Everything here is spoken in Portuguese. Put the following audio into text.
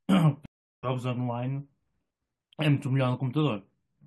por jogos online é muito melhor no computador.